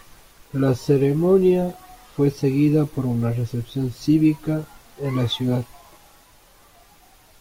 La ceremonia fue seguida por una recepción cívica en la ciudad.